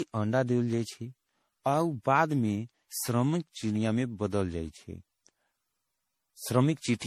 अंड़ा देल जाएच्छे और बादमे स्रमिक चीतिया